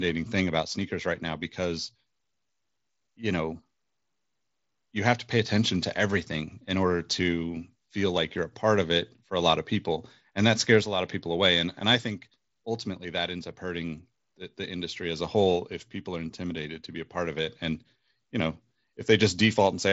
thing about sneakers right now because, you know, you have to pay attention to everything in order to feel like you're a part of it for a lot of people. And that scares a lot of people away. And, and I think ultimately that ends up hurting the, the industry as a whole if people are intimidated to be a part of it. And you know, if they just default and say,